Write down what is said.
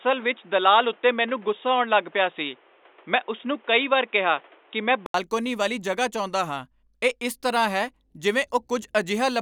ਅਸਲ ਵਿੱਚ ਦਲਾਲ ਉੱਤੇ ਮੈਨੂੰ ਗੁੱਸਾ ਆਉਣ ਲੱਗ ਪਿਆ ਸੀ। ਮੈਂ ਉਸ ਨੂੰ ਕਈ ਵਾਰ ਕਿਹਾ ਕਿ ਮੈਂ ਬਾਲਕੋਨੀ ਵਾਲੀ ਜਗ੍ਹਾ ਚਾਹੁੰਦਾ ਹਾਂ। ਇਹ ਇਸ ਤਰ੍ਹਾਂ ਹੈ ਜਿਵੇਂ ਉਹ ਕੁੱਝ ਅਜਿਹਾ